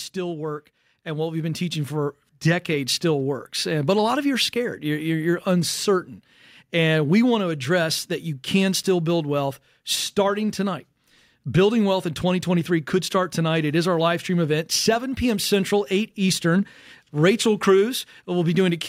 still work. And what we've been teaching for decades still works. And, but a lot of you are scared. You're, you're, you're uncertain, and we want to address that. You can still build wealth starting tonight. Building Wealth in 2023 could start tonight. It is our live stream event, 7 p.m. Central, 8 Eastern. Rachel Cruz will be doing a